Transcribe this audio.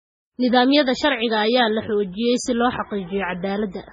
Nidaamyada sharciga ayaa la xoojiyay si loo xaqiijiyo caddaaladda.